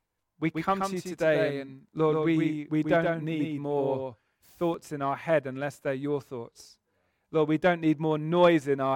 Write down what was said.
we come to you today and Lord, we, we don't need more thoughts in our head unless they're your thoughts. Lord, we don't need more noise in our